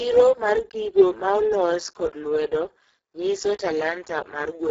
Chiro mar gigo maolos kod lwedo nyiso talanta mar